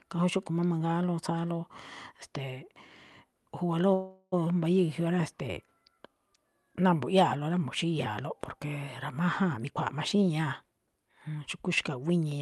Khangó xúꞌkho̱ má mangáánlóꞌ tsáánló, e̱ste̱e̱, juwalóꞌ mbayíí ge̱jyoꞌ rá, e̱ste̱e̱, náa mbu̱ꞌyáaló rá mu̱xi̱íya̱a̱lóꞌ, porque ra̱májáa̱n, mi̱khua̱a̱ꞌ, maxíñáa̱. Xu̱kú xkawi̱i̱ wíñii